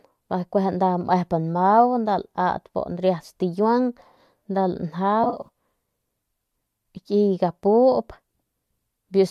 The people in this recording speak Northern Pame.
pa mep nmau lat riat stikiuan lanjau kiey gapup